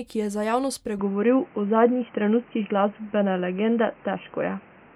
ki je za javnost spregovoril o zadnjih trenutkih glasbene legende: "Težko je.